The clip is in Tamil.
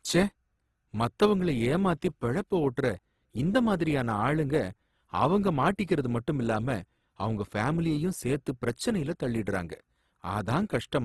ச்சே! மத்தவங்கள ஏமாத்தி பிழப்ப ஓட்டுற இந்த மாதிரியான ஆளுங்க அவங்க மாட்டிக்கறது மட்டும் இல்லாம அவங்க ஃபேமிலியையும் சேர்த்து பிரச்சனையில தள்ளிடுறாங்க, அதான் கஷ்டமா